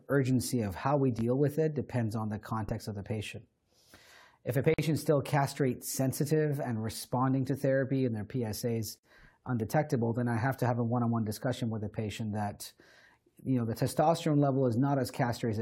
urgency of how we deal with it depends on the context of the patient. If a patient's still castrate sensitive and responding to therapy and their PSAs undetectable, then I have to have a one-on-one discussion with the patient that, you know, the testosterone level is not as castrated as